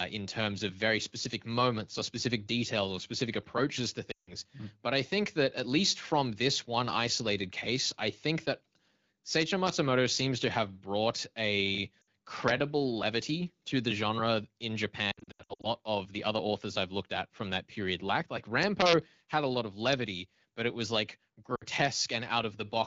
in terms of very specific moments or specific details or specific approaches to things. Mm. But I think that, at least from this one isolated case, I think that Seicho Matsumoto seems to have brought a credible levity to the genre in Japan that a lot of the other authors I've looked at from that period lacked. Like Rampo had a lot of levity, but it was like grotesque and out of the box